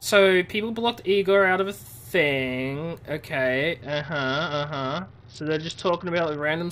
So people blocked Egor out of a thing. Okay. Uh huh. Uh huh. So they're just talking about random